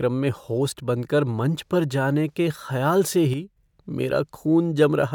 में होस्ट बनकर मंच पर जाने के ख़्याल से ही मेरा खून जम रहा